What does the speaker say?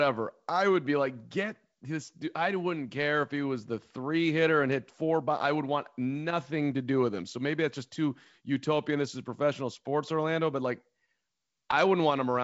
whatever, I would be like, get this I wouldn't care if he was the three hitter and hit four, but I would want nothing to do with him. So maybe that's just too utopian. This is professional sports, Orlando, but like I wouldn't want him